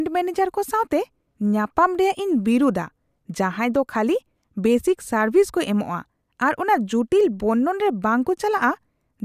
manager ᱠᱚ ᱥᱟᱶᱛᱮ ᱧᱟᱯᱟᱢ ᱨᱮᱭᱟᱜ ᱤᱧ ᱵᱤᱨᱩᱫᱷᱟ ᱡᱟᱦᱟᱸᱭ ᱫᱚ ᱠᱷᱟᱹᱞᱤ ᱵᱮᱥᱤᱠ ᱥᱟᱨᱵᱷᱤᱥ ᱠᱚ ᱮᱢᱚᱜᱼᱟ ᱟᱨ ᱚᱱᱟ ᱡᱩᱴᱤᱞ ᱵᱚᱨᱱᱚᱱ ᱨᱮ ᱵᱟᱝᱠᱚ ᱪᱟᱞᱟᱜᱼᱟ